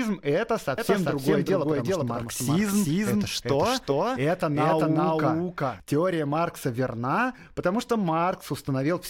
— это совсем другое дело, потому что марксизм — это что? Это наука. Теория Маркса верна, потому что Маркс установил